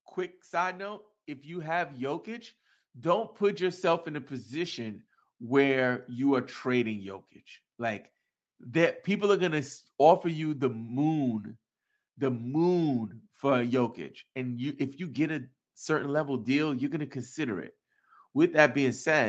Quick side note: if you have Jokic, don't put yourself in a position where you are trading Jokic. Like that people are gonna offer you the moon, the moon for Jokic. And you if you get a certain level deal, you're gonna consider it. With that being said,